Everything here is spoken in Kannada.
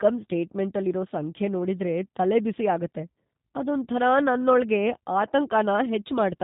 ಸ್ಟೇಟ್‌ಮೆಂಟಲ್ಲಿರೋ ಸಂಖ್ಯೆ ನೋಡಿದ್ರೆ ತಲೆಬಿಸಿ ಆಗತ್ತೆ.. ಅದೊಂಥರ ನನ್ನೊಳ್ಗೆ ಆತಂಕನ ಹೆಚ್ಚ್‌ ಮಾಡ್ತಾ